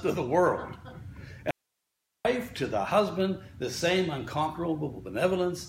to the world. And wife to the husband, the same unconquerable benevolence